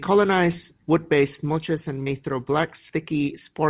colonize wood-based mulches and may throw black, sticky,